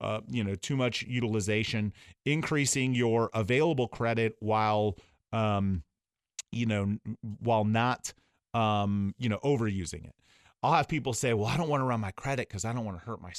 uh, you know, too much utilization, increasing your available credit while, um, you know, while not, um, you know, overusing it. I'll have people say, "Well, I don't want to run my credit because I don't want to hurt my